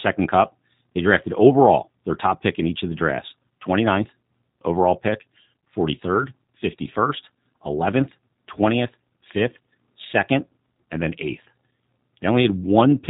second cup. They drafted overall their top pick in each of the drafts 29th overall pick, 43rd, 51st, 11th, 20th, 5th, 2nd, and then 8th. They only had one